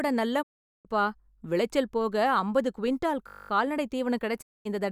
நல்லா முடிஞ்சுதுப்பா, விளைச்சல் போக அம்பது குவிண்டால் கால்நடைத் தீவனம் கிடைச்சிருக்கு இந்த